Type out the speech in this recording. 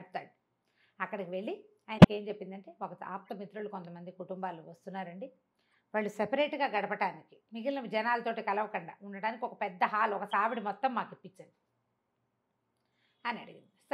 నడుపుతాడు అక్కడికి వెళ్ళి ఆయనకి ఏం చెప్పిందంటే ఒక ఆప్తమిత్రులు కొంతమంది కుటుంబాలు వస్తున్నారండి వాళ్ళు సెపరేట్గా గడపడానికి మిగిలిన జనాలతోటి కలవకుండా ఉండడానికి ఒక పెద్ద హాల్ ఒక సావిడి మొత్తం మాకు ఇప్పించండి అని అడిగింది